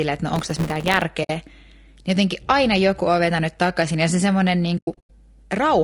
silleen, että no onko tässä mitään järkeä, niin jotenkin aina joku on vetänyt takaisin ja se semmoinen niin rauhan